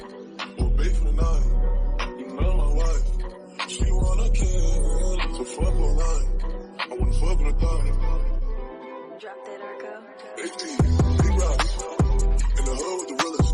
day, or big for the night. You know my wife, she wanna kill, so fuck online. I wanna fuck with a thought. Drop that Arco. 18.